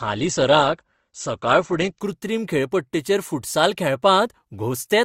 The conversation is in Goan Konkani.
हालींसराक, सकाळफुडें कृत्रीम खेळपट्टेचेर फुटसाल खेळपांत घोस्त येता